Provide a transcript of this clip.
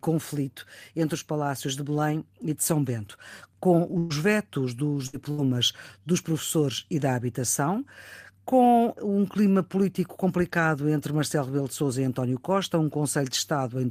conflito entre os palácios de Belém e de São Bento. Com os vetos dos diplomas dos professores e da habitação, com um clima político complicado entre Marcelo Rebelo de Sousa e António Costa, um Conselho de Estado em